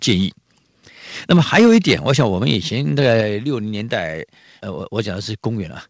建议。那么还有一点，我想我们以前在六零年代，呃，我我讲的是公元啊，